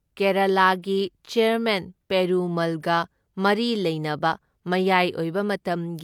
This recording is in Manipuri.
ꯀꯦꯔꯥꯂꯥꯒꯤ ꯆꯦꯔꯃꯦꯟ ꯄꯦꯔꯨꯃꯜꯒ ꯃꯔꯤ ꯂꯩꯅꯕ ꯃꯌꯥꯏ ꯑꯣꯏꯕ ꯃꯇꯝꯒꯤ